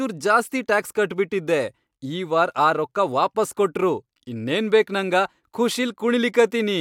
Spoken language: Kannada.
ಜಾಸ್ತಿ ಟ್ಯಾಕ್ಸ್ ಕಟ್ಬಿಟ್ಟಿದ್ದೆ, ಈ ವಾರ್ ಆ ರೊಕ್ಕಾ ವಾಪಾಸ್ ಕೊಟ್ರು, ಇನ್ನೇನ್ ಬೇಕ್ ನಂಗ ಖುಷೀಲ್ ಕುಣಿಲಿಕತ್ತೀನಿ.